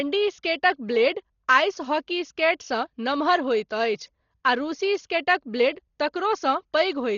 bandy स्केटक blade, ice hockey स्केटसँ, नमहर होइत अछि आ रूसी स्केटक ब्लेड, तकरोसँ पैघ होइत